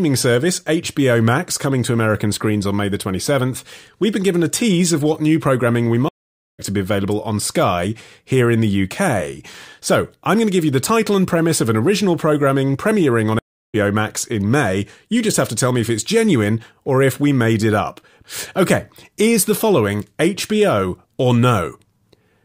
service, HBO Max, coming to American screens on May the 27th, we've been given a tease of what new programming we might to be available on Sky here in the UK. So, I'm going to give you the title and premise of an original programming premiering on HBO Max in May. You just have to tell me if it's genuine or if we made it up. Okay, is the following HBO or no?